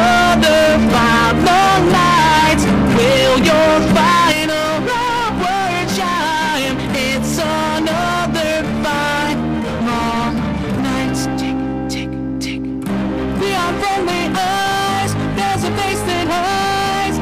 only eyes, there's a face that hides,